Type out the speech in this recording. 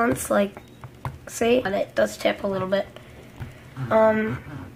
like see, but it does tip a little bit. Um,